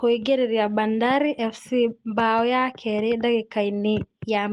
kuingirĩria Bandari Fc mbao ya keri dagikaini ya